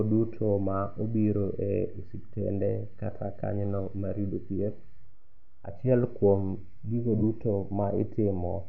duto ma obiro e osuptende kata kanyono mar yudo thieth, achiel kuom gigo duto ma itimo